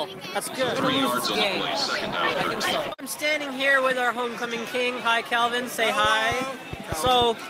That's good. We're gonna lose this game. I think so. I'm standing here with our homecoming king. Hi, Calvin. Say hi. So,